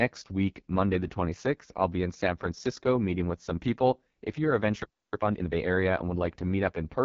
Next week, Monday the 26th, I'll be in San Francisco meeting with some people. If you're a venture fund in the Bay Area and would like to meet up in